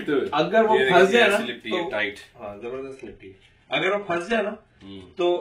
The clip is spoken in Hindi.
तो अगर वो फंस जाए ना तो टाइट हाँ जबरदस्त लिपटी है अगर वो फंस जाए ना हम्म। तो